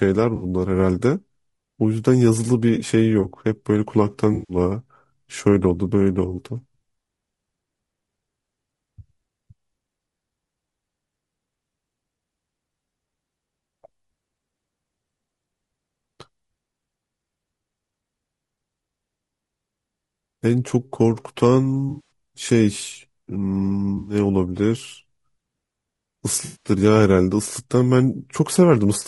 şeyler bunlar herhalde. O yüzden yazılı bir şey yok. Hep böyle kulaktan kulağa şöyle oldu, böyle oldu. En çok korkutan şey hmm, ne olabilir? Islıktır ya herhalde. Islıktan ben çok severdim ıslık